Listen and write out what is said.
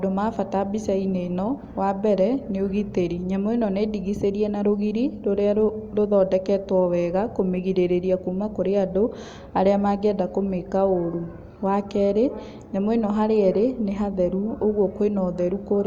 ma bata mbica-inĩ ĩno, wa mbere, nĩ ũgitĩri, nyamũ ĩno nĩ ndigicĩrie na rũgiri rũrĩa rũthondeketwo wega kũmĩgirĩrĩria kuma kũrĩ andũ arĩa mangĩenda kũmĩka ũru. Wa kerĩ, nyamũ ĩno harĩa ĩrĩ nĩ hatheru, ũguo kwĩna ũtheru kũrĩa